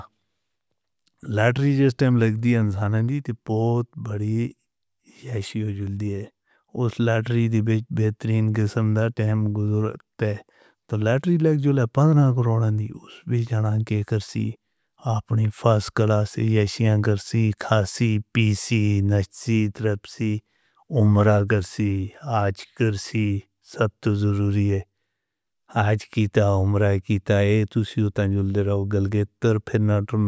اُس lottery ribs بہترین دے اندر ٹائم گُرور تو لاٹری لگ جیلا پڈرونہ خبر بھیجنا کہ آپ نے فرسٹ کلاس اے سی اگر سیکھا، سی پی سی نصیب سی۔ عمر راگسی، آج کرشی سیشن ضروری ہے۔ آج کی تا عمر دی تیجسوتا جلدی رہوگے تو پھر نا تو